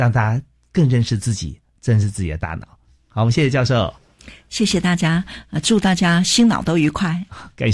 让大家更认识自己，认识自己的大脑。好，我们谢谢教授，谢谢大家，呃，祝大家心脑都愉快。感